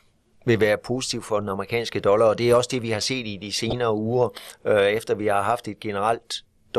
vil være positiv for den amerikanske dollar, og det er også det, vi har set i de senere uger, øh, efter vi har haft et generelt